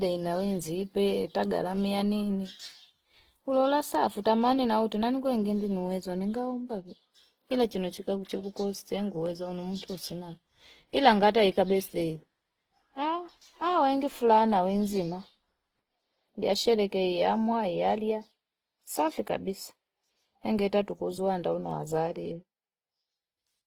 nawe nziipe tagalamia ninii kulola saa futa mani na uti nangukwende ngeunaweza ningeombavo kile chino chikagu chenu kosti ne uwezo wangu ntu sina ilangataika besidei awaendi fulani wenzima yashelekeiyaa mwaaiya yaliya safi kabisa nengetatu kuzuuanda ndo unazalie.